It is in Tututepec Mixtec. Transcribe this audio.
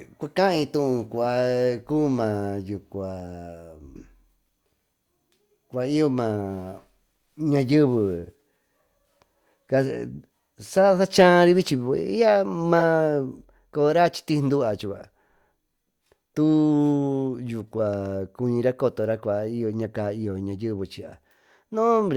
can cuando maa yucua y yo maa ñayeve sa sachary, vichy y ya maa coyo raa chi tasy duuva chucua tu cuñira cotora ñaca y yo ñayeve chy y yo nombre